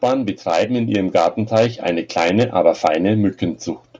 betreiben in ihrem Gartenteich eine kleine aber feine Mückenzucht.